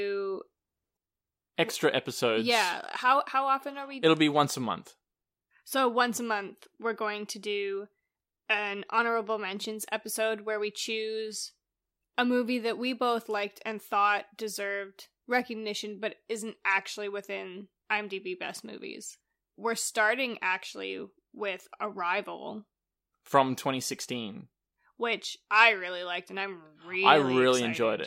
do extra episodes. Yeah. How how often are we It'll be once a month. So once a month we're going to do an honorable mentions episode where we choose a movie that we both liked and thought deserved recognition but isn't actually within IMDb best movies. We're starting actually with Arrival from 2016, which I really liked, and I'm really I really excited. enjoyed